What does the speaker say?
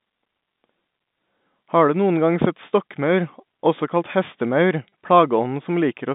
Har du noen gang sett stokkmaur, også kalt hestemaur, plageånden som liker